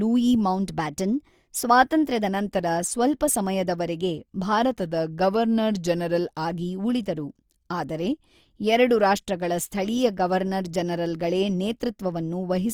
Louis Mountbatten, ಸ್ವಾತಂತ್ರ್ಯದ ನಂತರ ಸ್ವಲ್ಪ ಸಮಯದವರೆಗೆ ಭಾರತದ ಗವರ್ನರ್-ಜನರಲ್ ಆಗಿ ಉಳಿದರು, ಆದರೆ ಎರಡು ರಾಷ್ಟ್ರಗಳ ಸ್ಥಳೀಯ ಗವರ್ನರ್-ಜನರಲ್‌ಗಳೇ ನೇತೃತ್ವವನ್ನು